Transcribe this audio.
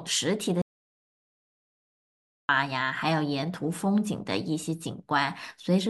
实体的化呀，还有沿途风景的一些景观，随时